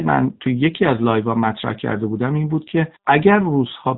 من تو یکی از لایوا مطرح کرده بودم این بود که اگر روس ها